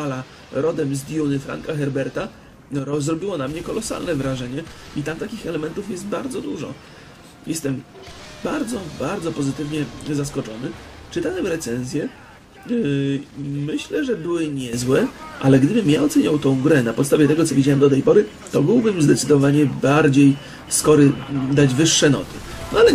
robala rodem z Diony Franka Herberta no, zrobiło na mnie kolosalne wrażenie i tam takich elementów jest bardzo dużo. Jestem bardzo, bardzo pozytywnie zaskoczony. Czytałem recenzję, Yy, myślę, że były niezłe, ale gdybym ja oceniał tą grę na podstawie tego, co widziałem do tej pory, to byłbym zdecydowanie bardziej skory dać wyższe noty. No ale